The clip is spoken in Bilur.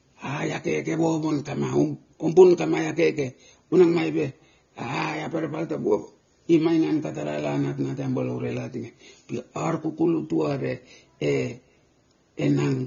Ea ia kevovon kama. Ombun kama ia keke. Vunang maive ea ia pere pa al tambu ava imaingan ka tarala natnat ia balaure latinge pi arkukul utuia re enang